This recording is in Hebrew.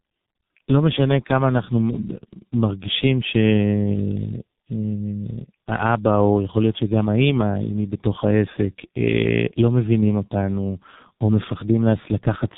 לא משנה כמה אנחנו מרגישים שהאבא, אה, או יכול להיות שגם האימא, אם היא בתוך העסק, אה, לא מבינים אותנו, או מפחדים לקחת